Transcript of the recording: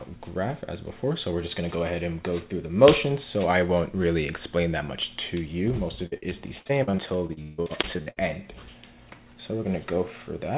Graff as before. So we're just going to go ahead and go through the motions. So I won't really explain that much to you. Most of it is the same until you go up to the end. So we're going to go for that,